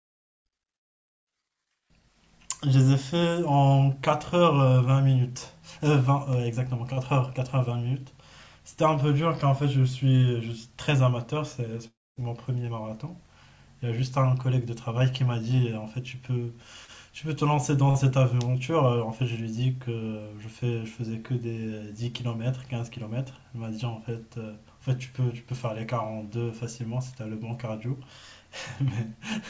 Je les ai fait en quatre heures euh, vingt minutes. Euh, 20, euh, exactement, quatre heures quatre heures vingt minutes. C'était un peu dur car en fait je suis, je suis très amateur, c'est c'est mon premier marathon. Il y a juste un collègue de travail qui m'a dit en fait tu peux, Tu peux te lancer dans cette aventure. Euh, En fait, je lui ai dit que je fais, je faisais que des euh, 10 kilomètres, 15 kilomètres. Elle m'a dit en fait, euh, en fait tu peux, tu peux faire les 42 facilement si tu as le bon cardio. Mais,